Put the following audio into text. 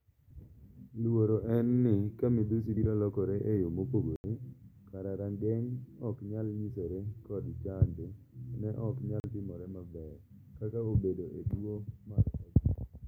Luoro en ni ka midhusi biro lokore eyoo mopogore, kara rageng' ok nyal nyisore kod chanjo ne ok nyal timore maber (kaka obedo e tuo mar obo).